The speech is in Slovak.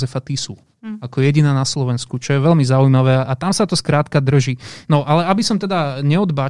Jozefa Tisu. Hmm. Ako jediná na Slovensku, čo je veľmi zaujímavé a tam sa to skrátka drží. No ale aby som teda neodbáčal,